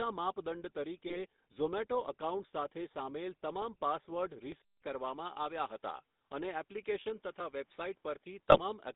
માપદંડ તરીકે, ઝોમેટો એકાઉન્ટ્સ સાથે સામેલ તમામ પાસવર્ડ રીસેટ કરવામાં આવ્યા હતા, અને એપ્લીકેશન તથા વેબસાઇટ પરથી તમામ